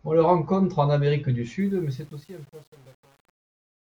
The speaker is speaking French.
On le rencontre en Amérique du Sud mais c'est aussi un poisson d'aquarium apprécié.